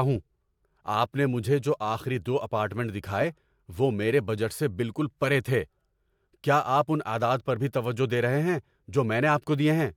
ہوں۔ آپ نے مجھے جو آخری دو اپارٹمنٹ دکھائے وہ میرے بجٹ سے بالکل پرے تھے۔ کیا آپ ان اعداد پر بھی توجہ دے رہے ہیں جو میں نے آپ کو دیے ہیں؟